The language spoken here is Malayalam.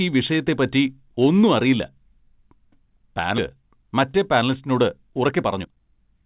വിഷയത്തെപ്പറ്റി ഒന്നും അറിയില്ല, പാനൽ മറ്റെ പാനലിസ്റ്റിനോട് ഉറക്കെ പറഞ്ഞു.